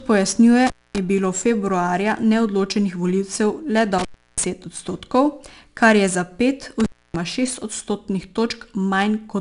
pojasnjuje, je bilo februarja neodločenih volivcev le deset odstotkov, kar je za pet oziroma šest odstotnih točk manj